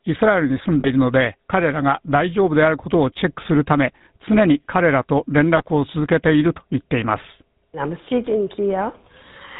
イスラエルに住んいるので、彼らが大丈夫であることをチェックするため、常に彼らと連絡を続けていると言っています。I'm sitting here